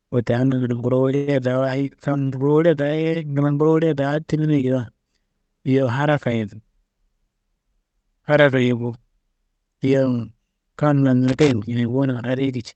wote adi nangando nguro wolia daa wayi hayi kam, nguro wolia daaye, kuna nguro wolia daa timina geyiwa, yowo harakaye bo, harakaye bo, yowo kam laa niro kayiya gulnjina ye bo nangando adi kici,